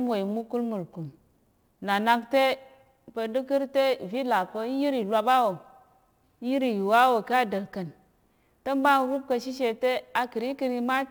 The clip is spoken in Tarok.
wò imwúlkúmwùlkù nna nak te pá ɗekər te, uvi i là pa̱ í yír ìlwap á wò, í yír ìyu á wò ká̱ adəlkən, te m ɓa n rúp ka̱ shishe te, akəríkəri ma